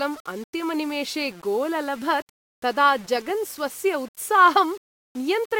दलम् अन्तिमनिमेषे गोल् अलभत्, तदा जगन् स्वस्य उत्साहम् नियन्त्रयितुं